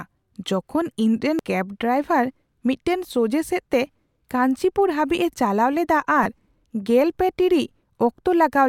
ᱡᱚᱠᱷᱚᱱ ᱤᱧ ᱨᱮᱱ ᱠᱮᱹᱵᱽ ᱰᱨᱟᱭᱵᱷᱟᱨ ᱢᱤᱫᱴᱟᱝ ᱥᱚᱡᱷᱽᱦᱮ ᱥᱮᱫ ᱛᱮ ᱠᱟᱧᱪᱤᱯᱩᱨ ᱦᱟᱹᱵᱤᱡ ᱮ ᱪᱟᱞᱟᱣ ᱞᱮᱫᱟ ᱟᱨ ᱓᱐ ᱴᱤᱲᱤᱡ ᱚᱠᱛᱚ ᱞᱟᱜᱟᱣ